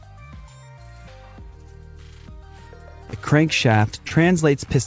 The crankshaft translates piston